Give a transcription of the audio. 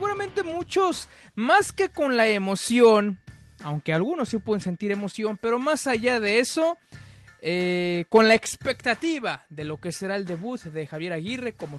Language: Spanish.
Seguramente muchos, más que con la emoción, aunque algunos sí pueden sentir emoción, pero más allá de eso, eh, con la expectativa de lo que será el debut de Javier Aguirre como